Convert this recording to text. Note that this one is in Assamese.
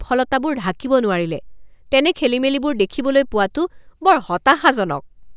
বিফলতাবোৰ ঢাকিব নোৱাৰিলে। তেনে খেলিমেলিবোৰ দেখিবলৈ পোৱাটো বৰ হতাশাজনক।